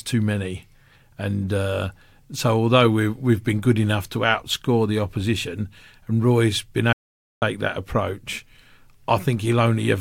too many, and uh, so although we've we've been good enough to outscore the opposition, and Roy's been take that approach I think he'll only ever